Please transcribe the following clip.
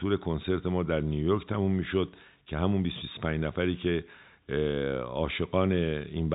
تور کنسرت ما در نیویورک تموم میشد که همون 25 نفری که عاشقان این